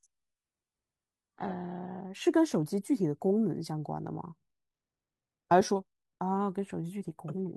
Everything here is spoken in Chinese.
呃，是跟手机具体的功能相关的吗？还是说，啊，跟手机具体功能